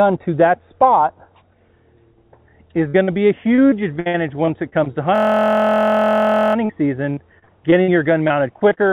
gun to that spot is gonna be a huge advantage once it comes to hunting season, getting your gun mounted quicker,